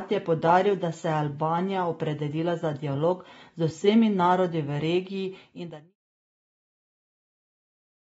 je poudaril, da se je Albanija opredelila za dialog z vsemi narodi v regiji in da ni potrebe za vrnitev nazaj.